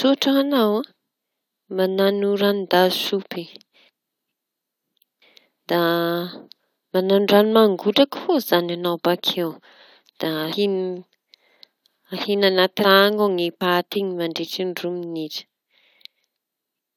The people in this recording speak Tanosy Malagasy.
tsotsotra ho añao e? mañano ranon-dasopy da mañano rano mangotraka koa izañy añao bakeo ahin- ahina anaty rano ao ny paty iñy mandritry ny roa minitra